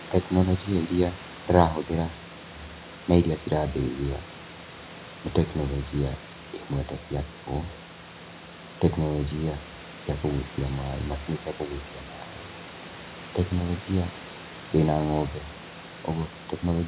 Tekinoronjĩ iria ndĩrahũthĩra na iria cirandeithia ni tekinoronjĩ ĩmwe ta cia mbeũ, tekinoronjĩ cia kũguucia maaĩ, macini cia kũguucia maaĩ. Tekinoronjĩ, ndĩna ngombe kũoguo tekinoronjĩ